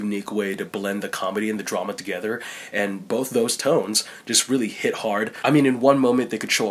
unique way to blend the comedy and the drama together, and both those tones just really hit hard. I mean, in one moment, they could show a